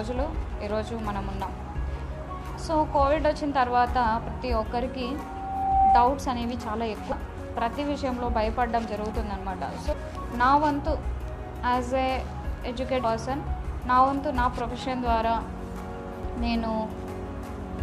రోజులు ఈరోజు మనం ఉన్నాం సో కోవిడ్ వచ్చిన తర్వాత ప్రతి ఒక్కరికి డౌట్స్ అనేవి చాలా ఎక్కువగా ప్రతి విషయంలో భయపడడం జరుగుతుందనమాట సో నా వంతు యాజ్ ఏ ఎడ్యుకేటెడ్ పర్సన్ నా వంతు నా ప్రొఫెషన్ ద్వారా నేను